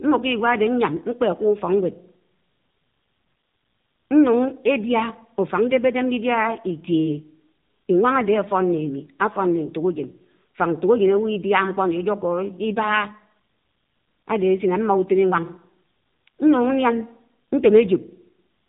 mbùkó igwa ádè nyám mkpè ákùk ùfok nwèd nùñ édià, ùffáñ ndèpèdèp ndidiá itièghè, inwáng ádè àfòn nè ámi àfòn nè ntòk ájèn, ùffán né ntòk ájèn ébò ágwò diághá mkpò nò ájukò ibágá ádè sin ámi mma utòm inwáng nyàñ ndiàn ntẽm ájòp,